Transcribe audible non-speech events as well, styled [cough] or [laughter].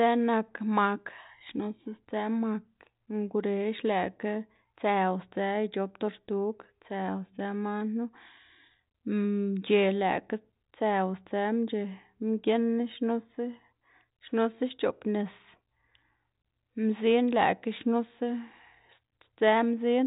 nak mak xnusa sdzë mak, ngwrex lëꞌkga tsëw sdzë ic̲h̲op tortug, tsëw sdzë man knu [hesitation] mc̲h̲e lëꞌkga tsëw sdzë mc̲h̲e, mginna xnusa xnusa xc̲h̲oꞌbnis, mzin lëꞌkga xnusa sdzë mzin